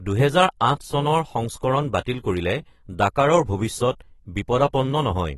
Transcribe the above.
২০০৮ চনৰ সংস্কৰণ বাতিল কৰিলে ডাকাৰৰ ভৱিষ্যত বিপদাপন্ন নহয়।